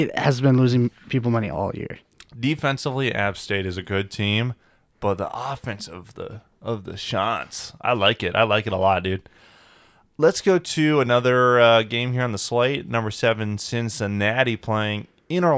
has been losing people money all year. defensively, App State is a good team, but the offense of the of the shots, I like it. I like it a lot, dude. Let's go to another uh, game here on the slate. Number seven, Cincinnati playing in